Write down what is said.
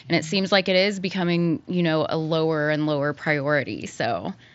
And it mm-hmm. seems like it is becoming, you know, a lower and lower priority. So,